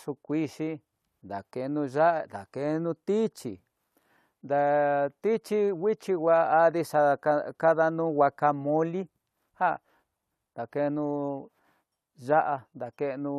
kuixhii, dakeno ya'á dakeno tichí, da tichi nguixhi nguá adixa kadano guacamoli, já dakeno ya'á, dakeno